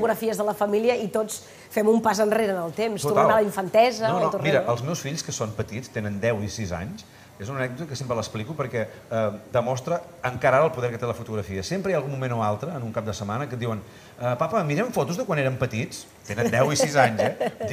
fotografies de la família i tots fem un pas enrere en el temps, Total. tornem a la infantesa... No, no, mira, els meus fills, que són petits, tenen 10 i 6 anys, és una anècdota que sempre l'explico perquè eh, demostra encara el poder que té la fotografia. Sempre hi ha algun moment o altre, en un cap de setmana, que et diuen eh, papa, mirem fotos de quan érem petits? Tenen 10 i 6 anys, eh?